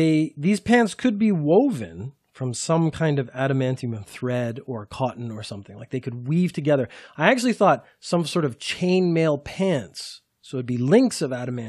they these pants could be woven from some kind of adamantium thread or cotton or something. Like they could weave together. I actually thought some sort of chainmail pants. So it'd be links of adamantium